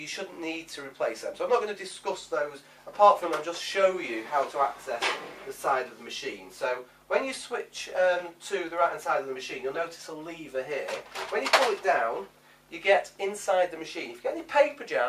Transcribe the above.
you shouldn't need to replace them. So I'm not going to discuss those apart from I'll just show you how to access the side of the machine. So when you switch um, to the right hand side of the machine you'll notice a lever here. When you pull it down you get inside the machine. If you get any paper jams